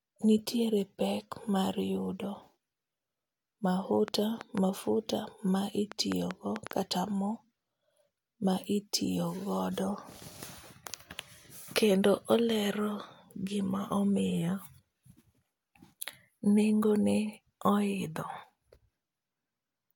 nitiere pek mar yudo mauta, mafuta ma itiyogo kata mo ma itiyogodo. Kendo olero gima omiyo nengo ne oidho.